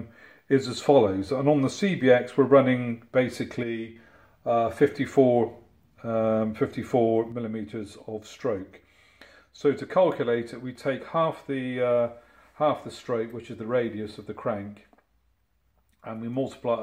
is as follows. And on the CBX, we're running basically uh, 54, um, 54 millimeters of stroke. So to calculate it, we take half the uh, half the stroke, which is the radius of the crank, and we multiply